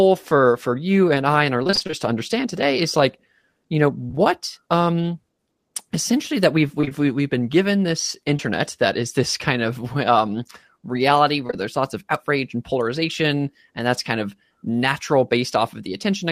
for for you and I and our listeners to understand today is like, you know, what um, essentially that we've we've we've been given this internet that is this kind of um, reality where there's lots of outrage and polarization, and that's kind of natural based off of the attention